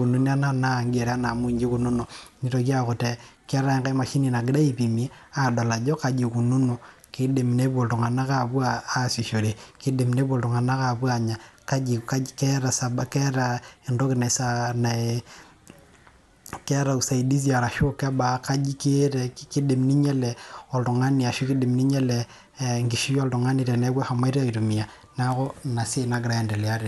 ikunono ena ngero ena nanchi ikununo neaku keetae oshi emashini nagirai aipimieajo akaja ikununo kidim ltunganak ashomo ataasishore kidim ltunganak nepuo keeta entoki ashu keeta usaidizi kaji iko ninyel oltungani ashu kinyel enkishui oltungani neaku inasiai nagira aendelea